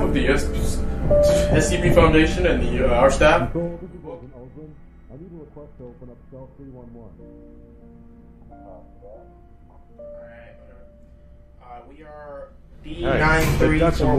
of the SCP Foundation and the, uh, our staff, Control, this is I need a request to open up cell 311. Alright, whatever. Uh, we are D9341. Hey, I've got some